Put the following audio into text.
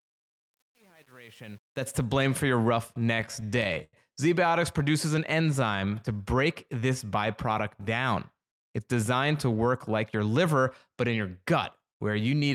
byproduct, not dehydration, that's to blame for your rough next day. ZBiotics produces an enzyme to break this byproduct down. It's designed to work like your liver, but in your gut, where you need